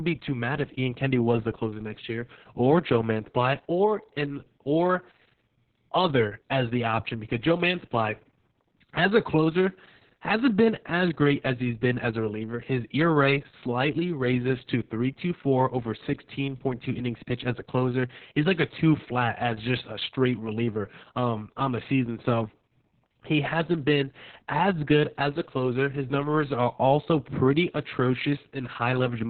be too mad if Ian Kennedy was the closer next year or Joe Mantiply or, an or other as the option because Joe Mantiply, as a closer, hasn't been as great as he's been as a reliever. His ERA slightly raises to 3.24 over 16.2 innings pitched as a closer. He's like a two flat as just a straight reliever um, on the season. So he hasn't been as good as a closer. His numbers are also pretty atrocious in high leverage